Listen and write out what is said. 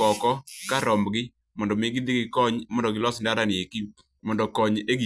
oko kar rombgi mondo mi gidhi gikony, mondo gilos ndara nieki mondo okony e